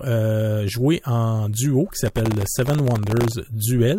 euh, jouer en duo qui s'appelle Seven Wonders Duel.